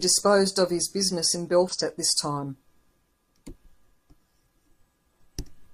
disposed of his business in Belfast at this time.